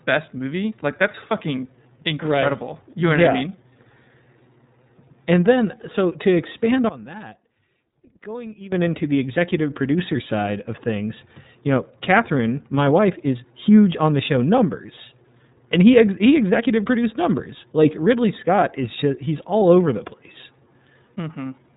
best movie? Like that's fucking incredible. Right. You know what yeah. I mean? And then so to expand on that, going even into the executive producer side of things, you know, Catherine, my wife, is huge on the show numbers and he ex- he executive produced numbers. Like Ridley Scott is he's all over the place. Mm-hmm.